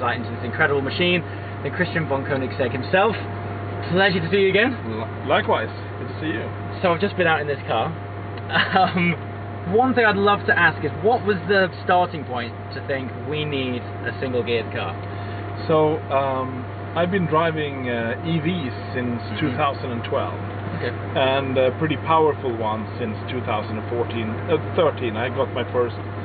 into this incredible machine than Christian von Koenigsegg himself. Pleasure to see you again. likewise, good to see you. So I've just been out in this car. Um, one thing I'd love to ask is what was the starting point to think we need a single geared car? So um, I've been driving uh, EVs since mm-hmm. 2012. Okay. And a uh, pretty powerful ones since 2014, uh, 13. I got my first